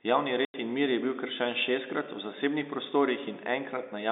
Javni red in mir je bil kršen šestkrat v zasebnih prostorih in enkrat na